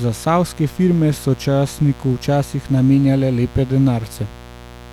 Zasavske firme so časniku včasih namenjale lepe denarce.